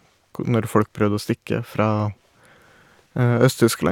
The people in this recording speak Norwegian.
kod Når folk prøvde å stikke fra Øst-Tyskland.